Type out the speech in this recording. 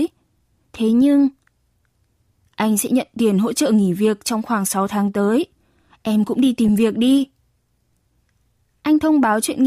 Thế nhưng, anh sẽ nhận tiền hỗ trợ nghỉ việc trong khoảng 6 tháng tới. Em cũng đi tìm việc đi. Anh thông báo chuyện